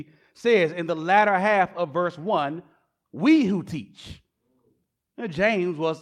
says in the latter half of verse 1, we who teach. Now, James was